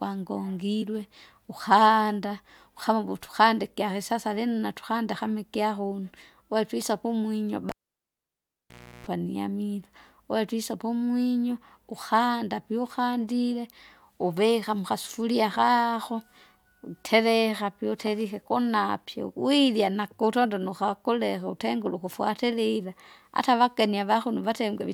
ukwangongilwe, uhaanda, uhava uvutu uhandi ikyaisasa lino natukanda kama ikyakuno, wetwisa kumwinyo niamira, wetwisopa umwinyo uhanda piukandile, uvika mukasufuria haho utereha piuterike kunapyo wirya nakutondo nukakuleka utengule ukufwatilila, ata avageni avakuno vatengwe